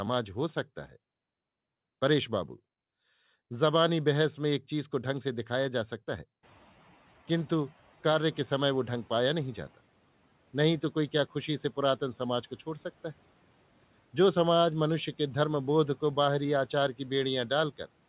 समाज हो सकता है परेश बाबू जबानी बहस में एक चीज को ढंग से दिखाया जा सकता है किंतु कार्य के समय वो ढंग पाया नहीं जाता नहीं तो कोई क्या खुशी से पुरातन समाज को छोड़ सकता है जो समाज मनुष्य के धर्म बोध को बाहरी आचार की बेड़ियां डालकर